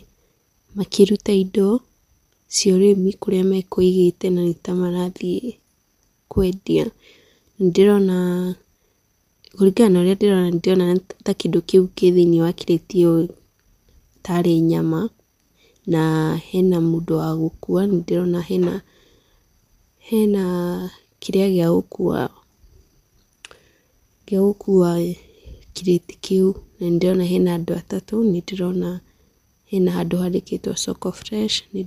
makĩruta indo cia ũrĩmi kũrĩa makũigĩte na nĩ ta marathiĩ kwendia. Nĩndĩrona, kũringana na ũrĩa ndĩrona, nĩ ta kĩndũ kĩu kĩ thĩiniĩ wa kirĩti ĩyo tarĩ nyama, na hena mũndũ wa gũkuua. Nĩndĩrona hena hena kĩrĩa gĩa gũkuua kirĩti kĩu. Na nĩndĩrona harĩ na andũ atatũ, nĩndĩrona hena handũ handĩkĩtwo soko fresh